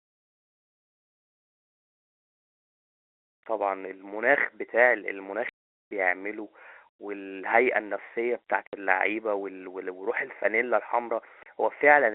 طبعا المناخ بتاع المناخ بيعمله والهيئة النفسية بتاعت اللعيبة وال- وال- وروح الفانيلا الحمراء هو فعلا